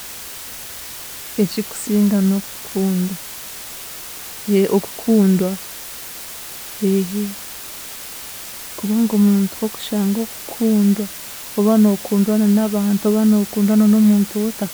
ekikusinga n'okukunda okukundwa kubanga omuntu okushanga okukundwa, oba nookundwa na n'abantu oba nookundwa na n'omuntu